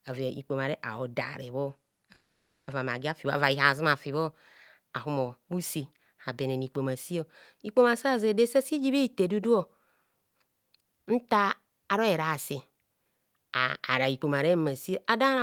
ava ikpomare a'odare bho ava magi afi bho ava bhihazum afibho ahumo bhusi abinene ikpoma asio. Ikpoma sede sasi ji bha hekpa eto edu du nta aro evasi ara ikpoma re mmasio ado bhano